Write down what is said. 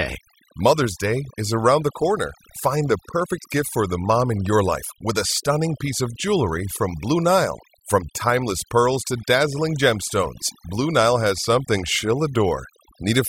Mother's Day is around the corner. Find the perfect gift for the mom in your life with a stunning piece of jewelry from Blue Nile. From timeless pearls to dazzling gemstones, Blue Nile has something she'll adore. Need it